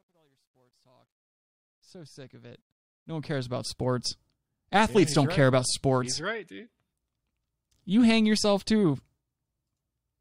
up with all your sports talk. So sick of it. No one cares about sports. Athletes yeah, don't right. care about sports. He's right, dude. You hang yourself too.